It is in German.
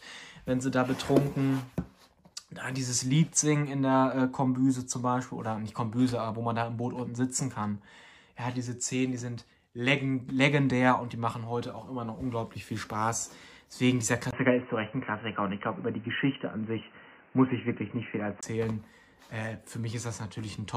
wenn sie da betrunken, da dieses Lied singen in der äh, Kombüse zum Beispiel, oder nicht Kombüse, aber wo man da im Boot unten sitzen kann. Ja, diese Szenen, die sind legendär und die machen heute auch immer noch unglaublich viel Spaß. Deswegen, dieser Klassiker ist zu Recht ein Klassiker und ich glaube, über die Geschichte an sich muss ich wirklich nicht viel erzählen. Äh, für mich ist das natürlich ein